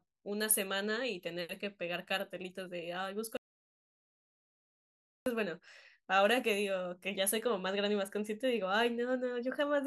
una semana y tener que pegar cartelitos de, ay, busco bueno, ahora que digo que ya soy como más grande y más consciente, digo, ay, no, no, yo jamás